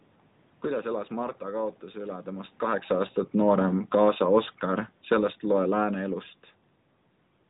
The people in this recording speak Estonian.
Kuidas elas Marta kaotuse üle temast kaheksa aastat noorem kaasa Oskar, sellest loe Lääne Elust.